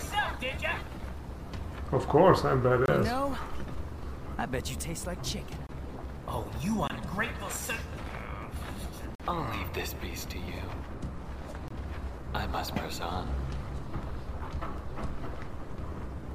Of course, I'm badass. You know, I bet you taste like chicken. Oh, you ungrateful son. I'll leave this beast to you. I must press on.